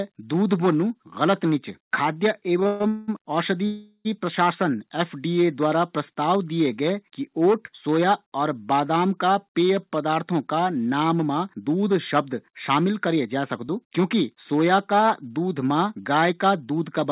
दूध बोणु गलत निच, खाद्य एवं औषधि प्रसास्करण द्वारा प्रस्ताव दिए ग्ये कि ओट् सोया और बादाम का पेय ते दूध